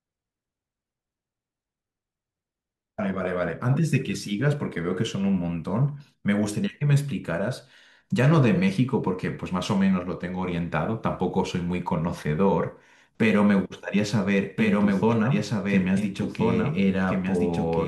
Vale, vale, vale. Antes de que sigas, porque veo que son un montón, me gustaría que me explicaras, ya no de México, porque pues más o menos lo tengo orientado, tampoco soy muy conocedor, pero me gustaría saber en tu zona, que me has dicho que era por